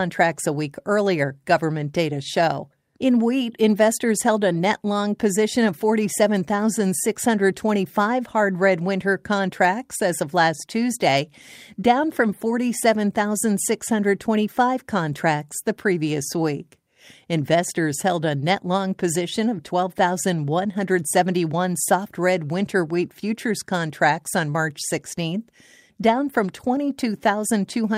contracts a week earlier, government data show. In wheat, investors held a net long position of 47,625 hard red winter contracts as of last Tuesday, down from 47,625 contracts the previous week. Investors held a net long position of 12,171 soft red winter wheat futures contracts on March 16th, down from 22,276